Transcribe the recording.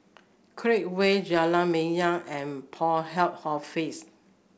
Create Way Jalan Minyak and Port Health Office